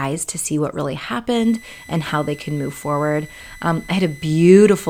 eyes to see what really happened and how they can move forward. Um, I had a beautiful